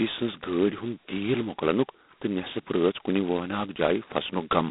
سٕنٛز گاڑ ہنٛد تیل مۄکلٕنُک تہٕ نصف رٲژ کنہ وٲناکھ جایہ پھسنک غم۔